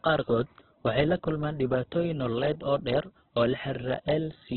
qaarkood waxay la kulmaan dhibaatooyin nololeed oo dheer oo la xidhiidha